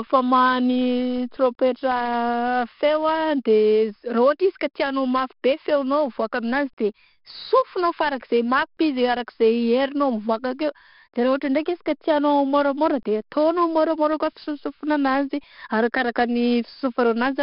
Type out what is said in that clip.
famoahan'ny trômpetra feo a de ra ôhatra izy ka tianao ho mafy be feonao mivaoka aminanzy de sofinao farakzay mafy izy arakzay herinao mvoaka akeo de ôhatra ndraiky izy ka tianao môramôra de ataonao môramôra kô fiso- sofagna ananjy; arakaraka ny fisofagna ananzy